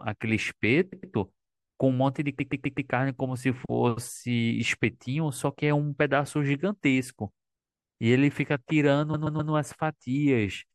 aquele espeto com um monte de carne, como se fosse espetinho, só que é um pedaço gigantesco. E ele fica tirando as fatias